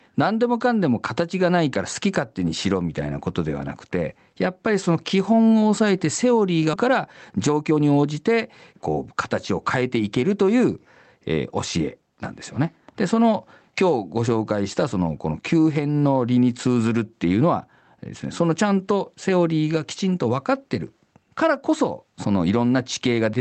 何でもかんでも形がないから好き勝手にしろみたいなことではなくてやっぱりその基本を押さえてセオリーがから状況に応じてこう形を変えていけるという、えー、教えなんですよね。でその今日ご紹介したそのこの急変の理に通ずるっていうのはですね、そのちゃんとセオリーがきちんと分かってるからこそ、そのいろんな地形が出